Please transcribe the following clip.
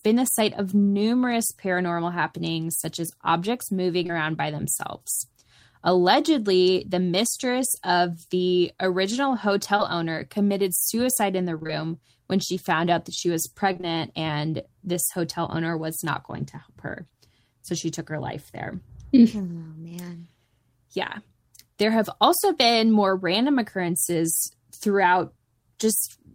been the site of numerous paranormal happenings, such as objects moving around by themselves. Allegedly, the mistress of the original hotel owner committed suicide in the room when she found out that she was pregnant and this hotel owner was not going to help her. So she took her life there. Mm. oh, man. Yeah. There have also been more random occurrences throughout just